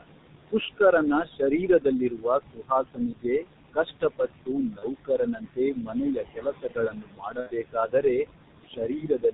ಪುಷ್ಕರನ ಶರೀರದಲ್ಲಿರುವ ಸುಹಾಸನಿಗೆ ಕಷ್ಟಪಟ್ಟು ನೌಕರನಂತೆ ಮನೆಯ ಕೇಲಸಗಳನ್ನು ಮಾಡ ಬೇಕಾದರೆ ಶರೀರದಲ್ಲಿ